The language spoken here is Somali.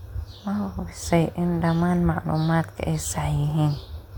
Ma hubisay in dhammaan macluumaadka ay sax yihiin?